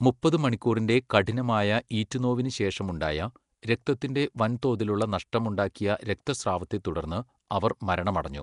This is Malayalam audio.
മുപ്പത് മണിക്കൂറിൻ്റെ കഠിനമായ ഈറ്റുനോവിനുശേഷം ഉണ്ടായ, രക്തത്തിൻ്റെ വൻതോതിലുള്ള നഷ്ടമുണ്ടാക്കിയ രക്തസ്രാവത്തെത്തുടർന്ന് അവർ മരണമടഞ്ഞു.